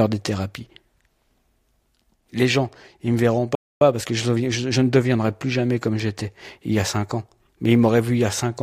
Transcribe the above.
des thérapies. Les gens, ils me verront pas parce que je, ne deviendrai plus jamais comme j'étais il y a cinq ans. Mais ils m'auraient vu il y a cinq